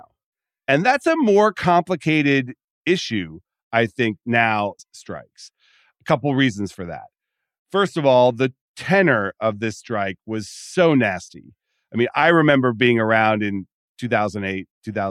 And that's a more complicated issue I think, now strikes. A couple reasons for that. First of all, the tenor of this strike was so nasty. I mean, I remember being around in 2008,